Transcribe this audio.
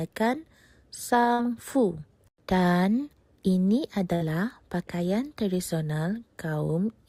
mengenakan sam fu. Dan ini adalah pakaian tradisional kaum